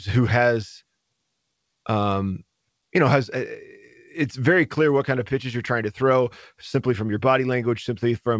who has um you know, has eh, it's very clear what kind of pitches you're trying to throw simply from your body language, simply from